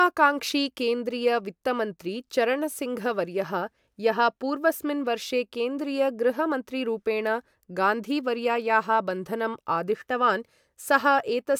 महत्वाकांक्षी केन्द्रीय वित्तमन्त्री चरणसिङ्घ् वर्यः, यः पूर्वस्मिन् वर्षे केन्द्रीय गृह मन्त्रीरूपेण गान्धी वर्यायाः बन्धनम् आदिष्टवान्, सः एतस्य